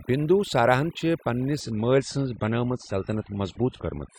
بِندوسارا ہَن چھِ پننِس مٲل سنٛز بنٲمٕژ سَلطَنَت مضبوٗط کٔرمٕژ۔